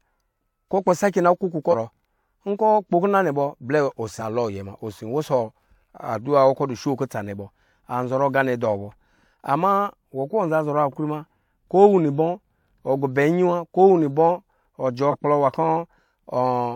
kɔ̄ kpɛ na kuku kɔ̄ zɔrɔ nkɔ̄ kpo kina nɛ bɔ blɛ osi za loyɛ muna, osi wusɔ aduwa wɔ kɔ̄ du sho kutsa nɛ bɔ a zɔrɔ ganɛ dɔ bɔ ama wɔ kiwɔ za zɔrɔɔ akri muna ko wini bɔɔ ɔgubo iyi wa kɔwini bɔ̄ ɔn gubɛ nyiwa ko wini bɔɔ ɔɔɔ gukplɔ nwa kɔ̄